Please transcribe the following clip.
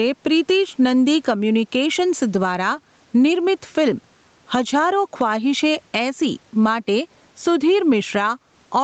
Pritish Nandy communications દ્વારા નિર્મિત ફિલ્મ 'હજારો ખ્વાહીશે ઐસી' માટે સુધીર મિશ્રા